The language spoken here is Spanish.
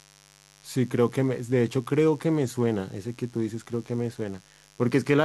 Sí, creo que me, de hecho creo que me suena, ese que tú dices creo que me suena, porque es que la